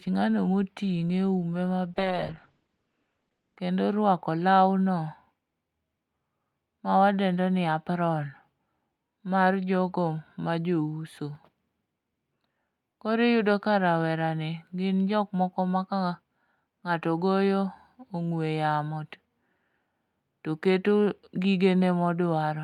ng'anomoting'e oume maber kendo orwako lawno mawadendo ni apron mar jogo majouso. Koro iyudo ka rawerani gin jok moko ma ka ng'ato goyo ong'we yamo to keto gigene modawro